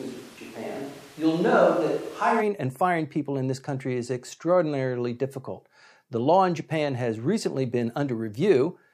with Japan, you'll know that hiring and firing people in this country is extraordinarily difficult. The law in Japan has recently been under review.